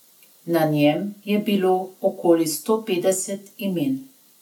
Na njem je bilo okoli sto petdeset imen.